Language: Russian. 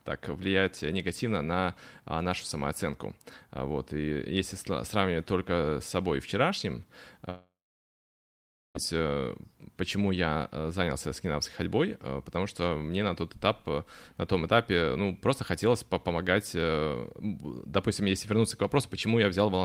так влиять негативно на а, нашу самооценку. А, вот, и если сравнивать только с собой вчерашним, а, э, почему я э, занялся скинавской ходьбой, потому что мне на тот этап, на том этапе, ну, просто хотелось помогать, допустим, если вернуться к вопросу, почему я взял